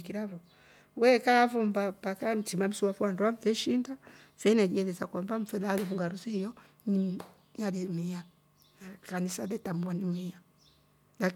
bikira vo. wekavo mba pakanchi namswaswa ndwa keshinda fene jieleza kwamba mfila ngila sio ni marie mmhia. ehh kanisale tambua ni mhia